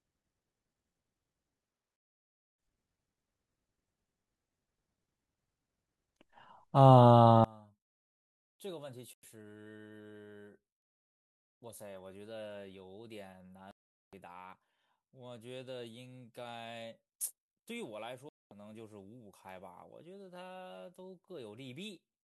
啊，这个问题确实，哇塞，我觉得有点难答。我觉得应该，对于我来说，能就是五五开吧。我觉得它都各有利弊。